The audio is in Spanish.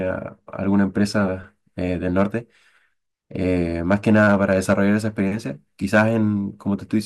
a, a alguna empresa eh, del norte, eh, más que nada para desarrollar esa experiencia. Quizás en, como te estoy